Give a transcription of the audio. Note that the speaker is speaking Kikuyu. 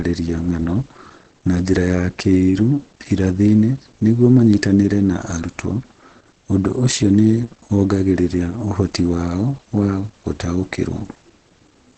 gũtaarĩria ng'ano na njĩra ya kĩĩrĩu irathi-inĩ nĩguo manyitanĩre na arutwo, ũndũ ũcio nĩ wongagĩrĩra ũhoti wao wa gũtaũkĩrũo.